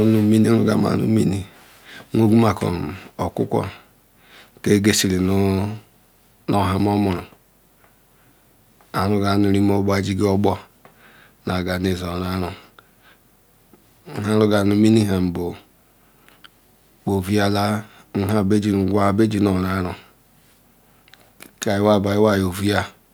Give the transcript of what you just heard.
mini mu irugam arunun mini’ ma ngu maku okukwu ki ge shiri nu ola mu umuru arum ga un irene obopo ha ji ga obopo naga nesezi rune, ha orunga nu mini ham bu obu oriyala ngwa ham beji na reun ke ya wa bu yi wa yo oreya